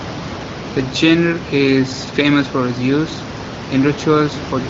The genre is famous for its use in rituals for